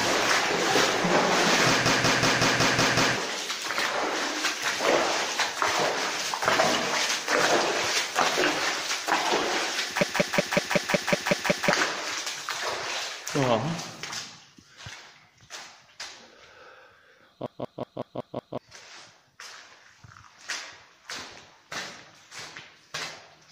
Ó.